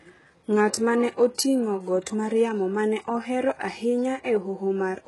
ng’at ma ne oting’o got mar yamo ma ne ohero ahinya e Hoho mar